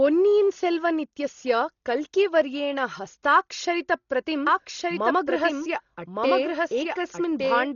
पोन्नियिन् सेल्वन् इत्यस्य कल्कीवर्येण हस्ताक्षरितप्रतिं मम गृहस्य अट्टे एकस्मिन् भाण्डे